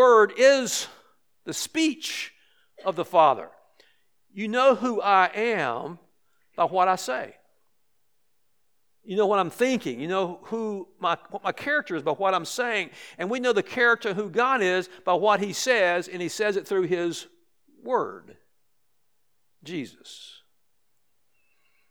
Word is the speech of the Father. You know who I am by what I say. You know what I'm thinking. You know who my, what my character is by what I'm saying. And we know the character who God is by what He says, and He says it through His Word, Jesus.